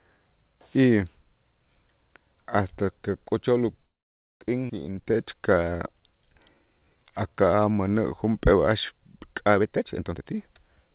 y hasta que k'ochol uk'in si intech ka aka'aj mänä' junp'ee b'a'ax k'ab'etech entonces si